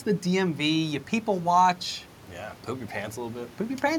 to the DMV. You people watch. Yeah, poop your pants a little bit. Poop your pants